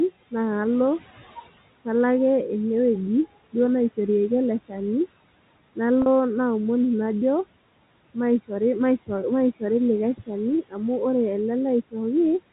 naa kalo, kaloake ene wueji duo naishorieki ele shani , nalo naomonu najo maishori likae shani amu ore ele laishooki